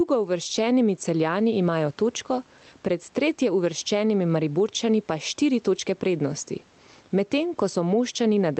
drugouvrščenimi Celjani imajo točko, pred tretjeuvrščenimi Mariborčani pa štiri točke prednosti, medtem ko so Moščani na